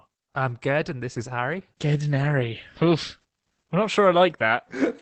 I'm Ged and this is Harry. Ged and Harry. Oof. I'm not sure I like that.